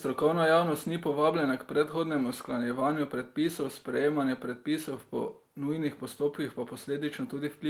strokovna javnost ni povabljena k predhodnem usklajevanju predpisov, sprejemanje predpisov po nujnih postopkih pa posledično tudi